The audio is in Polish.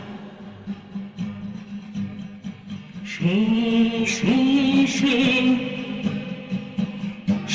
Szli, szli, szli